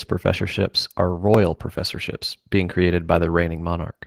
Professorships are "royal" professorships, being created by the reigning monarch.